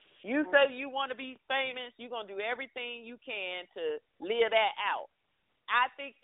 You mm-hmm. say you want to be famous, you're gonna do everything you can to live that out. I think